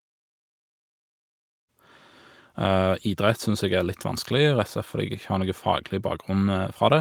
Idrett syns jeg er litt vanskelig, rett og slett fordi jeg ikke har noe faglig bakgrunn fra det.